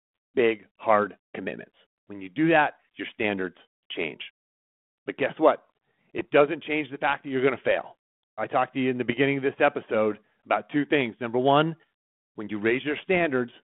big, hard commitments. When you do that, your standards change. But guess what? It doesn't change the fact that you're going to fail. I talked to you in the beginning of this episode about two things. Number one, when you raise your standards